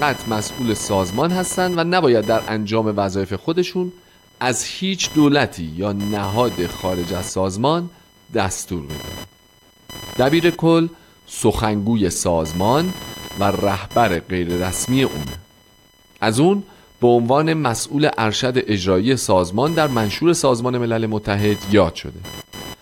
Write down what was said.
مسئول سازمان هستند و نباید در انجام وظایف خودشون از هیچ دولتی یا نهاد خارج از سازمان دستور بگیرند. دبیر کل سخنگوی سازمان و رهبر غیررسمی اونه. از اون به عنوان مسئول ارشد اجرایی سازمان در منشور سازمان ملل متحد یاد شده